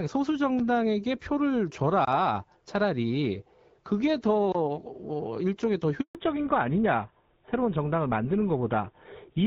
소수 정당에게 표를 줘라 차라리 그게 더 어, 일종의 더 효율적인 거 아니냐 새로운 정당을 만드는 것보다 이